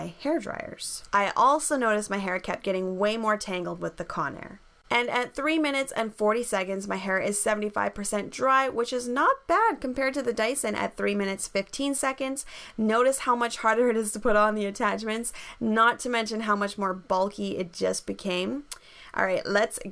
hair dryers. I also noticed my hair kept getting way more tangled with the Conair. And at 3 minutes and 40 seconds, my hair is 75% dry, which is not bad compared to the Dyson at 3 minutes 15 seconds. Notice how much harder it is to put on the attachments, not to mention how much more bulky it just became. All right, let's